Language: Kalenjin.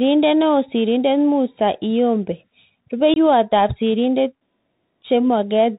Sirindet neoo-Sirindet Musa Iyombe-Rupeiywot ap Sirindet chemoget-Dkg